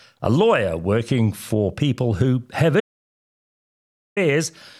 a lawyer working for people who have affairs,